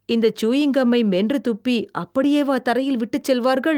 இந்த சூயிங் கம்மை மென்றுத் துப்பி அப்படியேவா தரையில் விட்டுச் செல்வார்கள்?